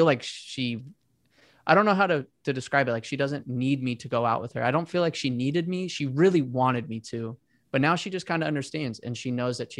like she I don't know how to to describe it. Like she doesn't need me to go out with her. I don't feel like she needed me. She really wanted me to. But now she just kind of understands and she knows that she